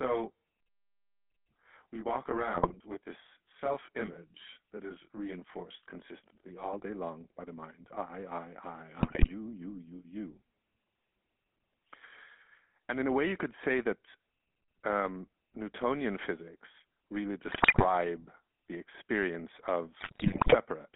so we walk around with this self image that is reinforced consistently all day long by the mind I, I, I, I, you, you, you, you. And in a way, you could say that um, Newtonian physics really describe the experience of being separate.